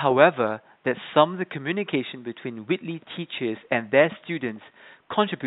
however that some of the communication between Whitley teachers and their students contributed